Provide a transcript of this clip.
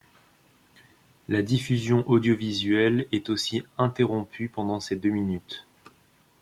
La diffusion audiovisuelle est aussi interrompue pendant ces deux minutes.